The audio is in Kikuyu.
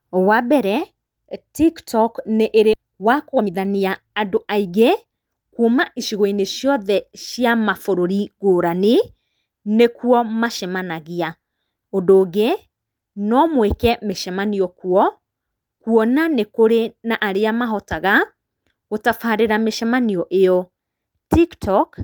Wambere tik tok nĩrĩ wa kũgomithania andũ aingĩ kuma icigo-inĩ ciothe cia mabũrũri ngũrani nĩkuo macemanagia. Ũndũ ũngĩ no mwĩke mĩcemanio kuo kuona nĩ kũrĩ na arĩa mahotaga gũtabarĩra mĩcemanio ĩyo. Tik tok